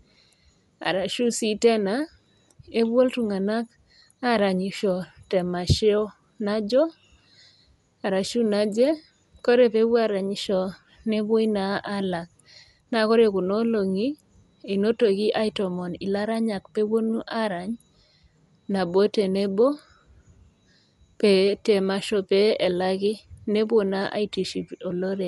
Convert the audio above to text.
Ore sii {tena} epuoi aarany te masho naje naa ore pee epuo aaranyisho nelaki. Ore kuna olongi entoki aitomoon ilaranyak pee eponu arany nabo tenebo te masho pee elaki, nepuo naa aitiship olorere.